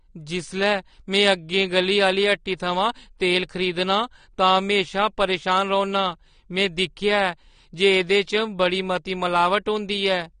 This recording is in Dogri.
जिसलै में अग्गें गʼली आह्‌ली हट्टी थमां तेल खरीदना आं तां में म्हेशा परेशान रौह्‌न्ना आं। में दिक्खेआ ऐ जे एह्दे च बड़ी मती मलाबट होंदी ऐ।